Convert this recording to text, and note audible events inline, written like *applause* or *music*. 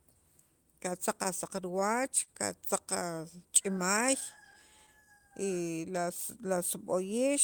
katzaq a saqriwach qatzaq a ch'imaay *noise* la la sib'oyix